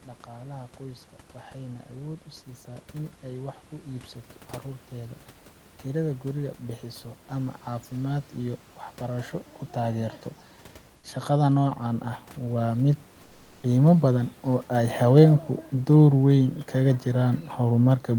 dhaqaalaha qoyska, waxayna awood u siisaa in ay wax u iibsato carruurteeda, kirada guriga bixiso, ama caafimaad iyo waxbarasho ku taageerto. Shaqada noocan ah waa mid qiimo badan oo ay haweenku door weyn kaga jiraan horumarka